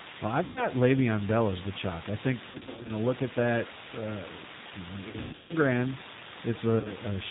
Well, I've got Le'Veon Bell as the chalk. I think people are going to look at that. Uh, you know, it's ten grand. It's a, a